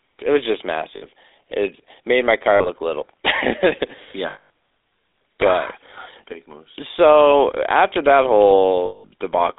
it was just massive. It made my car look little. yeah. But God, that's a big moose. So after that whole debacle,